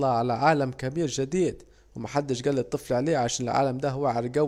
على عالم كبير جديد، ومحدش جال للطفل عليه عشان العالم ده واعر جوي